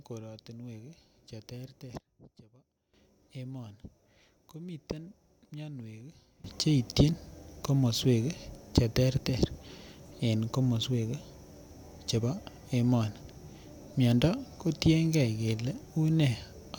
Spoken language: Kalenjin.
koratinwek Che terter chebo emoni komiten mianwek Che ityin komoswek Che terter en komoswek chebo emoni miando kotienge kele unee